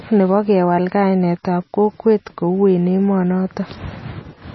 nebo kewal kainetab kokwet kou eng emonoton